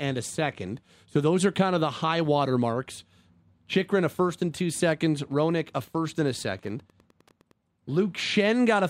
and a second. So those are kind of the high water marks. Chychrun a first and two seconds. Hronek a first and a second. Luke Schenn got a